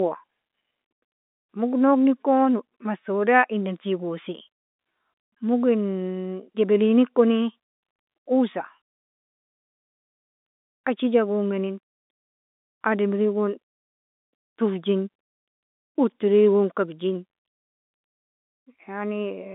mog nognikon masoda idan tigosi mog injebelinikoni, osa achija gongenn ademri gon torjin, utri gon kabijin yani